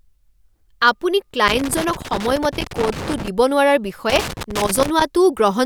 আপুনি ক্লায়েণ্টজনক সময়মতে কোডটো দিব নোৱাৰাৰ বিষয়ে নজনোৱাটোও